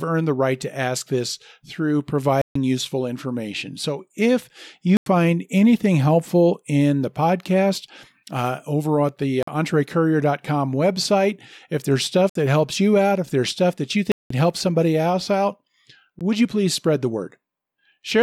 earned the right to ask this through providing useful information. So if you find anything helpful in the podcast, uh, over at the uh, entrecourier.com website. If there's stuff that helps you out, if there's stuff that you think could help somebody else out, would you please spread the word? Share